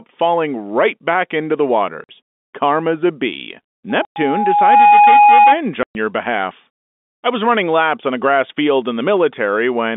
falling right back into the waters. Karma's a bee. Neptune decided to take revenge your behalf. I was running laps on a grass field in the military when